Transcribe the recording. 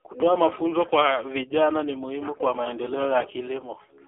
Kutoa mafunzo kwa vijana ni muhimu kwa maendeleo ya kilimo.